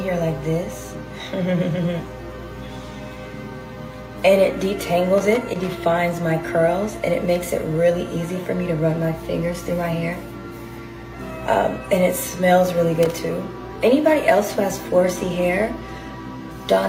here like this. and it detangles it, it defines my curls, and it makes it really easy for me to run my fingers through my hair. Um, and it smells really good too. Anybody else who has 4C hair, Donna's